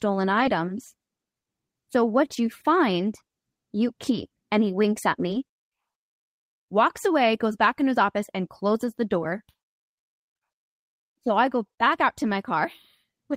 stolen items. So what you find, you keep and he winks at me, walks away, goes back in his office, and closes the door. So I go back out to my car,